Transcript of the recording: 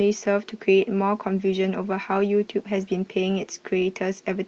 served to create more confusion over how YouTube has been paying its creators